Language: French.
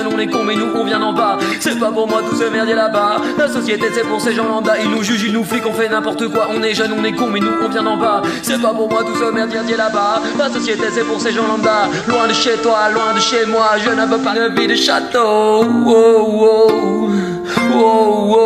on est con, mais nous on vient d'en bas. C'est pas pour moi tout ce merdier là-bas. La société c'est pour ces gens lambda. Ils nous jugent, ils nous fliquent, on fait n'importe quoi. On est jeune, on est con, mais nous on vient d'en bas. C'est pas pour moi tout ce merdier là-bas. La société c'est pour ces gens lambda. Loin de chez toi, loin de chez moi. Je ne veux pas d'une vie de château. Oh, oh. oh.